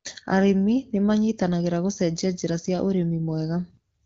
Arĩmi nĩ manyitanagĩrĩra gũcenjia njĩra cia ũrĩmi mwega.